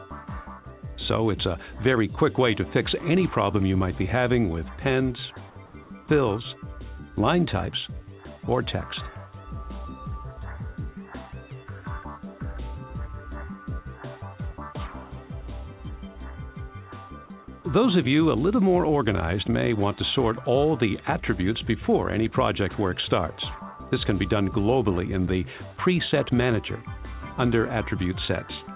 So it's a very quick way to fix any problem you might be having with pens, fills, line types, or text. Those of you a little more organized may want to sort all the attributes before any project work starts. This can be done globally in the Preset Manager under Attribute Sets.